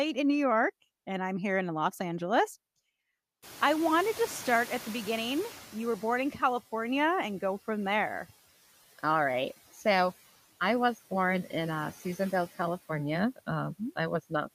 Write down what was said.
late in New York and I'm here in Los Angeles. I wanted to start at the beginning. You were born in California and go from there. All right. So I was born in uh, Susanville, California. Um, mm-hmm. I was not